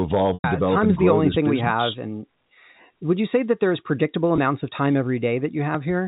evolve yeah, and develop. Time is the only thing business. we have. And would you say that there's predictable amounts of time every day that you have here?